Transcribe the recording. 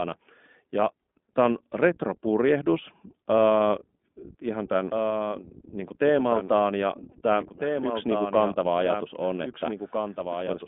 Ja tämä on retropurjehdus äh, ihan tämän mm, niin kuin teemaltaan ja tämä yksi niin kuin kantava ajatus on, että tässä voitaisiin